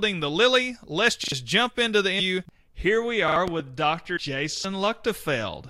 the lily. Let's just jump into the interview. Here we are with Dr. Jason Luchtefeld.